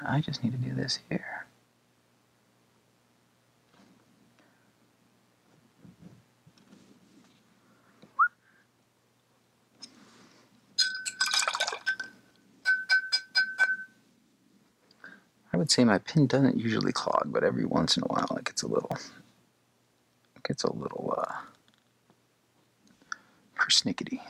I just need to do this here. I would say my pin doesn't usually clog, but every once in a while it gets a little, it gets a little, uh, persnickety.